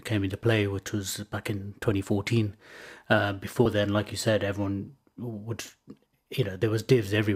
came into play, which was back in twenty fourteen. Uh, before then, like you said, everyone would, you know, there was divs everywhere,